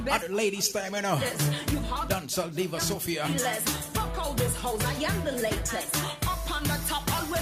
best. ladies time you know. Yes, you have dancehall diva Sophia. Fuck all this hoes, I am the latest. Up on the top, always